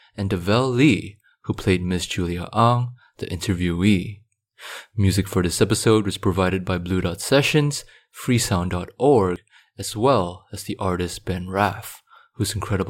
and Devel Lee, who played Miss Julia Ang, the interviewee. Music for this episode was provided by Blue Dot Sessions, freesound.org, as well as the artist Ben Raff, whose incredible